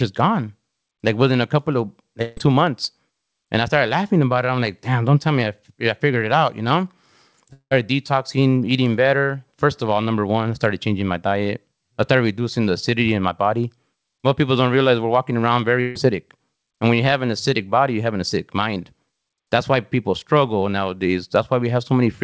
is gone. Like within a couple of like two months, and I started laughing about it. I'm like, damn, don't tell me I, I figured it out, you know. started detoxing, eating better. First of all, number one, I started changing my diet. I started reducing the acidity in my body. Most people don't realize we're walking around very acidic. And when you have an acidic body, you have an acidic mind. That's why people struggle nowadays. That's why we have so many